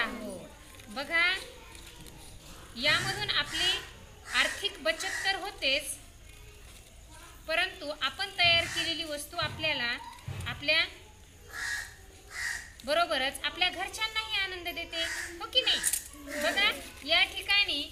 आहोत बघा यामधून आपली आर्थिक बचत तर होतेच परंतु आपण तयार केलेली वस्तू आपल्याला आपल्या बरोबरच आपल्या घरच्यांनाही आनंद देते हो की नाही बघा या ठिकाणी